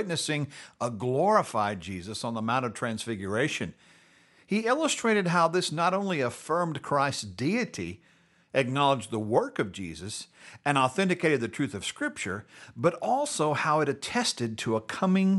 witnessing a glorified Jesus on the Mount of Transfiguration. He illustrated how this not only affirmed Christ's deity, acknowledged the work of Jesus, and authenticated the truth of Scripture, but also how it attested to a coming